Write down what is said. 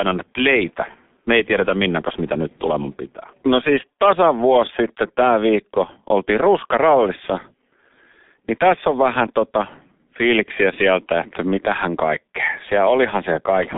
painan playtä? Me ei tiedetä Minnan kanssa, mitä nyt tuleman pitää. No siis tasan vuosi sitten tämä viikko oltiin ruskarallissa. Niin tässä on vähän tota fiiliksiä sieltä, että mitähän kaikkea. Siellä olihan siellä kaikenlaista.